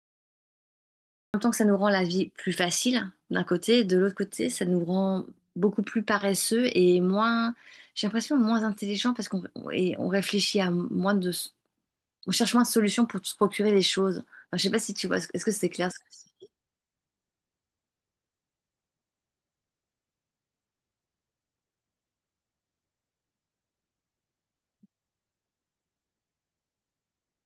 que, même temps que ça nous rend la vie plus facile d'un côté, de l'autre côté, ça nous rend beaucoup plus paresseux et moins, j'ai l'impression, moins intelligent parce qu'on et on réfléchit à moins de, on cherche moins de solutions pour se procurer les choses. Enfin, je sais pas si tu vois, est-ce que c'est clair?